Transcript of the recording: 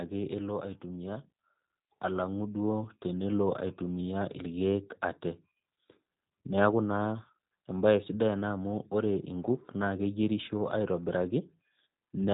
ake elo aitumia alangu duo tenelo aitumia irkeek ate. Neeku naa ebae sidai ena amu ore inkuk naa keyierisho aitobiraki